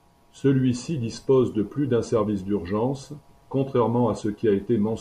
Celui-ci dispose de plus d'un service d'urgences, contrairement à ce qui a été